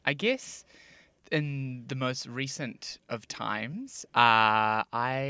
I guess in the most recent of times, uh, I,